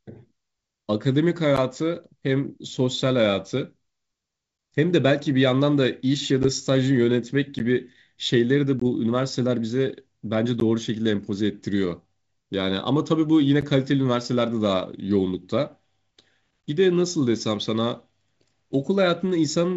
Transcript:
akademik hayatı hem sosyal hayatı Hem de belki bir yandan da iş ya da stajı yönetmek gibi şeyleri de bu üniversiteler bize bence doğru şekilde empoze ettiriyor. Yani ama tabii bu yine kaliteli üniversitelerde daha yoğunlukta. Bir de nasıl desem sana okul hayatında insanın